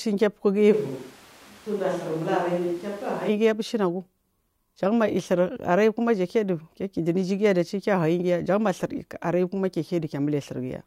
bucikya fukugiya ivu tunda thirmul arayumai ke fuku hayigiya bucinagum janma thira rayukuma kehaidu ke kidu iju giya dacike hayigiya jan ma thira rayukuma kehaidu kemule thirgiya.